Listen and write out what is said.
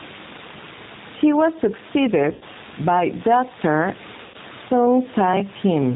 He was succeeded by Doctor Seung Tae Kim.